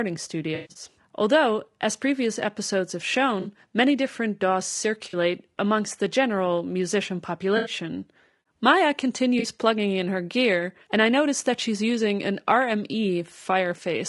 studios. Although, as previous episodes have shown, many different DAWs circulate amongst the general musician population. Maja continues plugging in her gear, and I notice that she's using an RME Fireface